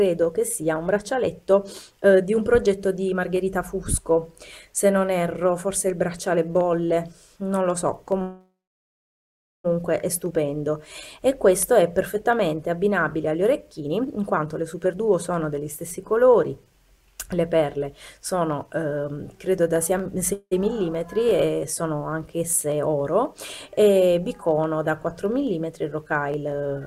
credo che sia un braccialetto eh, di un progetto di Margherita Fusco, se non erro, forse il bracciale bolle, non lo so, comunque è stupendo. E questo è perfettamente abbinabile agli orecchini, in quanto le Super Duo sono degli stessi colori, le perle sono ehm, credo da 6, mm e sono anch'esse oro e bicono da 4 mm rocaille